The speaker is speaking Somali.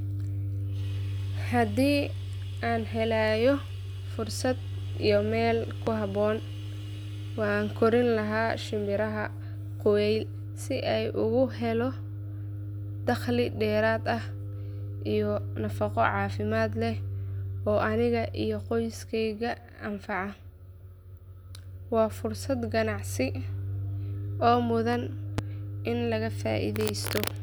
Haddii aan helayo fursad iyo meel ku habboon waan kori lahaa shimbiraha quail si aan uga helo dakhli dheeraad ah iyo nafaqo caafimaad leh oo aniga iyo qoyskeyga anfaca. Waa fursad ganacsi oo mudan in laga faa’iideysto.